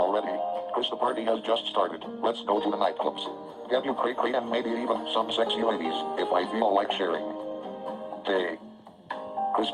Already? Chris, the party has just started. Let's go to the nightclubs. Get you cray cray and maybe even some sexy ladies, if I feel like sharing. Day. Chris,